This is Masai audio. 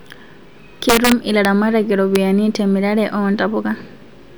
Ketum ilaramatak iropiani temirare oo ntapuka